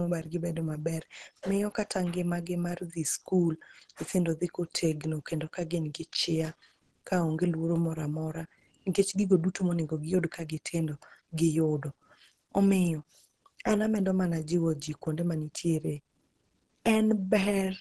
margi bedo maber. Miyo kata ngimagi mar dhi skul, nyithindo dhi kotegno kendo ka gin gi chia. Ka onge luoro mora mora nikech gigo duto monego giyud ka gitindo, giyudo. Omiyo, an amedo mana jiwo ji kwonde manitiere, en ber